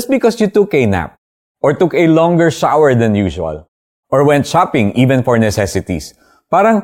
because you took a nap or took a longer shower than usual or went shopping even for necessities. Parang